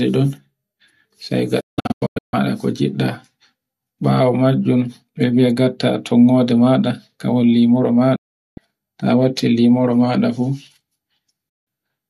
sai ngaɗana horema ko ngiɗɗa bawo majjun, mbe biya ngatta tommode maɗa kwal limore maɗa, ta watti limore maɗa fu,